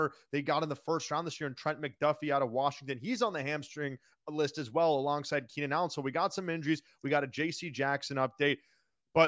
they got in the first round this year, and Trent McDuffie out of Washington. He's on the hamstring list as well, alongside Keenan Allen. So we got some injuries. We got a JC Jackson update. But